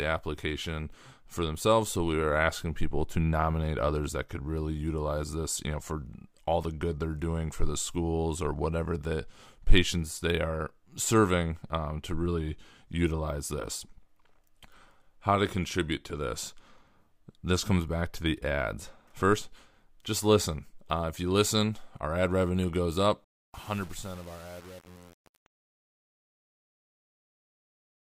the application for themselves. So we were asking people to nominate others that could really utilize this, you know, for all the good they're doing for the schools or whatever the patients they are serving um, to really utilize this. How to contribute to this. This comes back to the ads. First, just listen. Uh, if you listen, our ad revenue goes up. 100% of our ad revenue is going to go directly into fulfilling these kits. We're not